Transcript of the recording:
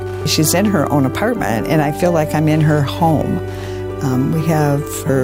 She's in her own apartment, and I feel like I'm in her home. Um, we have her